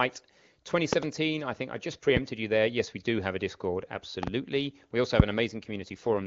Light 2017, I think I just preempted you there. Yes, we do have a Discord, absolutely. We also have an amazing community forum